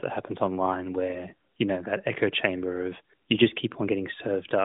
that happens online, where you know that echo chamber of you just keep on getting served up